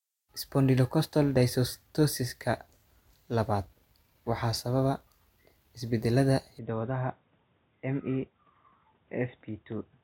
Spondylocostal dysostosiska labad waxaa sababa isbeddellada hidda-wadaha MESP2.